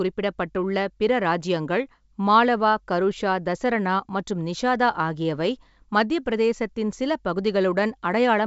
குறிப்பிடப்பட்டுள்ள பிற ராஜ்ஜியங்கள் மாளவா, கருஷா, தசரணா மற்றும் நிஷாதா ஆகியவை மத்தியப் பிரதேசத்தின் சில பகுதிகளுடன் அடையாளம்